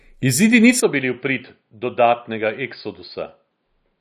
Izidi niso bili v prid dodatnega eksodusa.